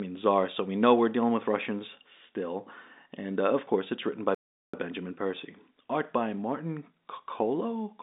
mean, Czar, so we know we're dealing with Russians still. And uh, of course, it's written by Benjamin Percy. Art by Martin Coccolo?